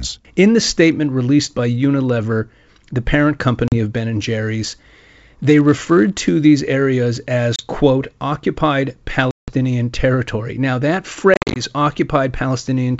In the statement released by Unilever, the parent company of Ben and Jerry's, they referred to these areas as, quote, occupied Palestinian territory. Now, that phrase, occupied Palestinian